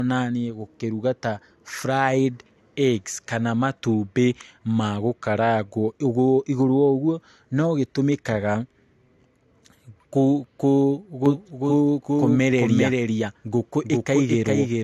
naniĩ gũkĩruga ta fried eggs kana matumbĩ ma gũkarangwo, igũ igũrũ wa ũguo no gĩtũmĩkaga kũ kũ gũ kũkomereria ngũkũ ĩkaigĩrwo